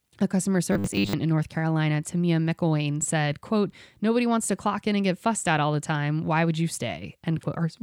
A customer service agent in North Carolina, Tamia McElwain, said, quote, nobody wants to clock in and get fussed at all the time. Why would you stay? End quote. Or